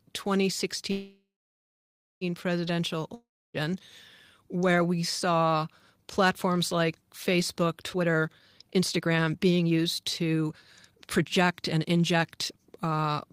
2016 presidential election, where we saw platforms like Facebook, Twitter, Instagram being used to project and inject uh,